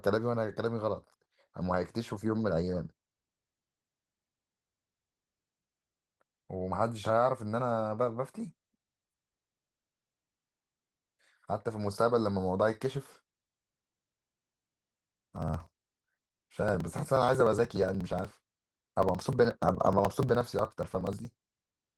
كلامي وانا كلامي غلط هم هيكتشفوا في يوم من الايام ومحدش هيعرف ان انا ب- بفتي حتى في المستقبل لما الموضوع يتكشف اه مش عارف بس حاسس إن انا عايز ابقى ذكي يعني مش عارف ابقى مبسوط بن... ابقى أبقى مبسوط بنفسي اكتر فاهم قصدي